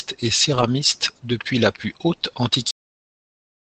et céramistes depuis la plus haute Antiquité.